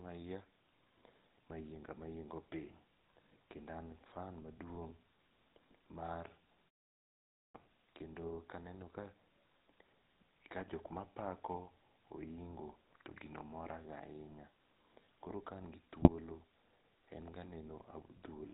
Mahia, mayienga mayiengo piny kendo an fan maduong mar kendo ka aneno ka jok ma apako oyingo, to gino mora ga ahinya. Koro ka an gi thuolo en ga neno adhula